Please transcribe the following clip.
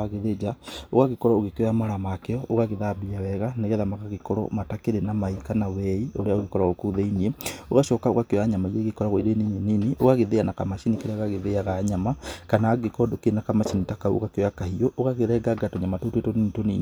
wagĩthĩnja, ũgagĩkorwo ũgĩkĩoya mara makĩo ũgagĩthambia wega nĩ getha magagĩkorwo matakĩri na mai kana weĩ ũrĩa ungĩkorwo kúũ thíĩnĩ, ũgacoka ũkoya nyama iria igĩkoragwo irĩ nini nini, ũgagĩthĩa na kamacini karĩa gagĩthĩaga nyama, kana angĩkorwo ndũkĩrĩ na kamacini ta kau, ũgakĩoya kahiũ ugakĩrenganga tũnyama tũu twĩ tũnini tũnini,